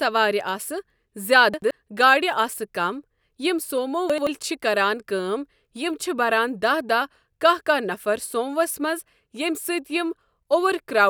سوارِ آسہٕ زیادٕ گاڈِ آسہٕ کَم یِم سومو وٲلی چھِ کران کٲم یِم چھِ بران دہ دہ کاہ کاہ نفر سوموَس منٛز ییٚمہِ سۭتۍ یِم اُوَر کراوڈڈ